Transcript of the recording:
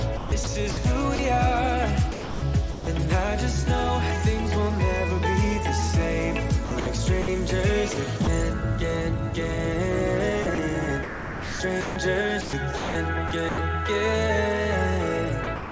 again